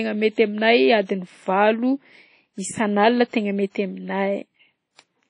tegna mety aminahy adiny valo isan'alina tegna mety aminahy.